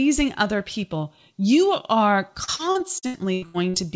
pleasing other people, you are constantly going to